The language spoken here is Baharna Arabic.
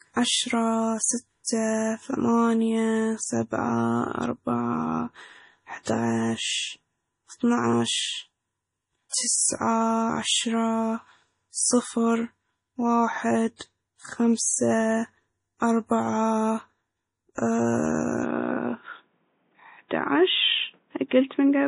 عشرة ستة ثمانية سبعة اربعة احدعش اثنعش تسعة عشرة صفر واحد خمسة اربعة احدعش، قلت من